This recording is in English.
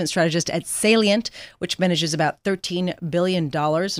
strategist at Salient, which manages about $13 billion and